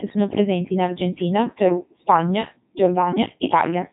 sono presenti in Argentina, Perù, Spagna, Giordania, Italia.